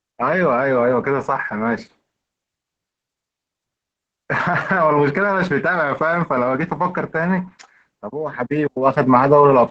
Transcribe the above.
ايوه ايوه ايوه كده صح ماشي هو المشكله انا مش متابع فاهم فلو جيت افكر تاني طب هو حبيب واخد معاه دوري